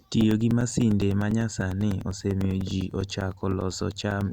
Tiyo gi masinde ma nyasani osemiyo ji ochako loso cham